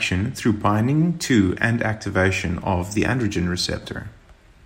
action through binding to and activation of the androgen receptor.